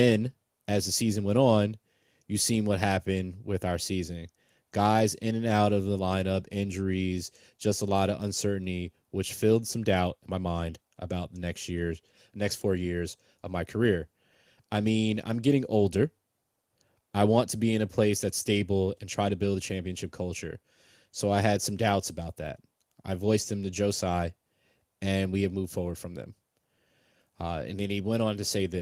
then as the season went on, you seen what happened with our season. Guys in and out of the lineup, injuries, just a lot of uncertainty, which filled some doubt in my mind about the next year's next four years of my career. I mean, I'm getting older. I want to be in a place that's stable and try to build a championship culture. So I had some doubts about that. I voiced them to Joe Tsai, and we have moved forward from them. Uh, and then he went on to say